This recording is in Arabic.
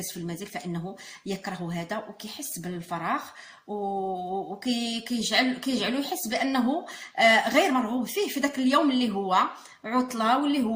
في المنزل فانه يكره هذا وكيحس بالفراغ وكيجعل كيجعلو يحس بانه آه، غير مرغوب فيه في ذاك اليوم اللي هو عطله واللي